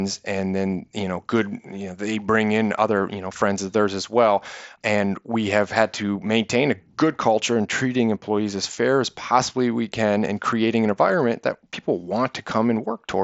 and then you know good you know they bring in other you know friends of theirs as well and we have had to maintain a good culture and treating employees as fair as possibly we can and creating an environment that people want to come and work towards